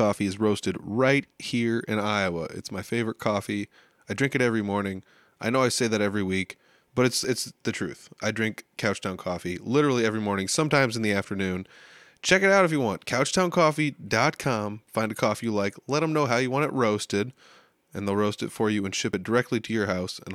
Coffee is roasted right here in Iowa. It's my favorite coffee. I drink it every morning. I know I say that every week, but it's it's the truth. I drink Couchtown Coffee literally every morning, sometimes in the afternoon. Check it out if you want. Couchtowncoffee.com. Find a coffee you like. Let them know how you want it roasted and they'll roast it for you and ship it directly to your house. And